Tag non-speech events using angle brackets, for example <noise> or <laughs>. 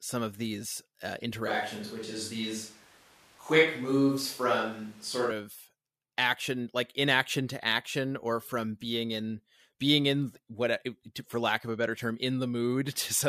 some of these uh, interactions, which is these quick moves from sort of action, like inaction to action, or from being in being in what, for lack of a better term, in the mood <laughs> to